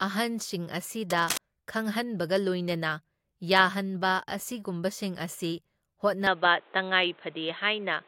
ꯑꯍꯟꯁꯤꯡ ꯑꯁꯤꯗ ꯈꯪꯍꯟꯕꯒ ꯂꯣꯏꯅꯅ ꯌꯥꯍꯟꯕ ꯑꯁꯤꯒꯨꯝꯕꯁꯤꯡ ꯑꯁꯤ ꯍꯣꯠꯅꯕ ꯇꯉꯥꯏ ꯐꯗꯦ ꯍꯥꯏꯅ